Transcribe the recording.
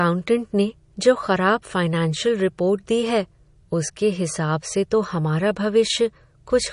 accountant ने जो खराब फाइनेंशियल रिपोर्ट दी है, उसके हिसाब से तो हमारा भविष्य कुछ